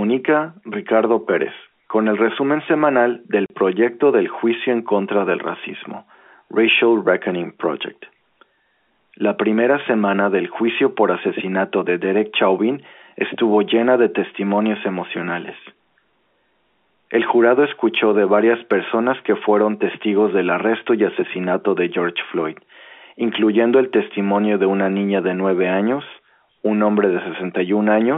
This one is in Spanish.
comunica Ricardo Pérez con el resumen semanal del proyecto del juicio en contra del racismo, Racial Reckoning Project. La primera semana del juicio por asesinato de Derek Chauvin estuvo llena de testimonios emocionales. El jurado escuchó de varias personas que fueron testigos del arresto y asesinato de George Floyd, incluyendo el testimonio de una niña de 9 años, un hombre de 61 años,